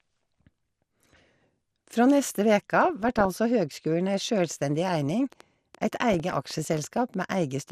Frå neste veke av vert altså høgskulen ei sjølvstendig eining, eit eige aksjeselskap med eige